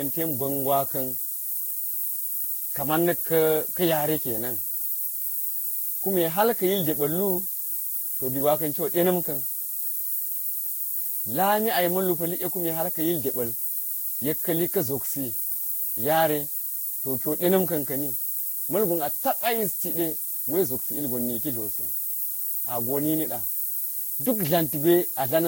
ten ba̱n gwakan. Ka̱ma̱n na̱kka̱ yare kena̱n, kume ha̱r ka̱ yill deba̱l wul, to bi gwa̱ka̱n cho ɗena̱mka̱n la̱mi a yek ma̱llu pa̱llik ye kume ha̱r ka̱yil deba̱l yek ka̱li zobai yare to kiwu ɗena̱m ka̱n ka̱ni, ma̱lgun a da̱pa̱ yistiɗe wa̱i zobai ilgon niki tloso, a go ninida, duk dlanti gwo a tla̱na̱n